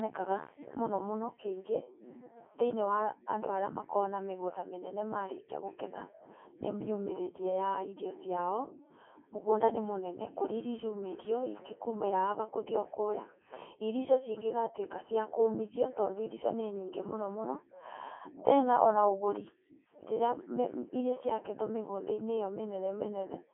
monekaga mũno mũno kũingĩ thĩinĩ wa andũ arĩa makoragwo na mĩgũnda mĩnene marĩkia kũgetha nĩ miumiriria ya irio ciao. Mũgũnda nĩ mũnene kũrĩa irio iraumĩrio ingĩkaũmĩra aba kũthiĩ o kũrĩa irio icio cingĩgatuĩka ciakumĩrio tondũ irio icio nĩ nyingĩ mũno mũno. Tena ona ũguri rĩrĩa irio ciakethwo mĩgunda-inĩ ĩyo mĩnene mĩnene